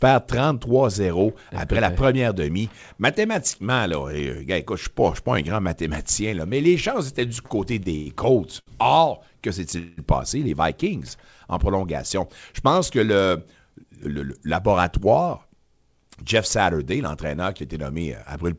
perds 33-0 après la première demi. Mathématiquement, là, je ne suis pas un grand mathématicien, là, mais les chances étaient du côté des Colts. Or, que s'est-il passé? Les Vikings en prolongation. Je pense que le, laboratoire, Jeff Saturday, l'entraîneur qui a été nommé après le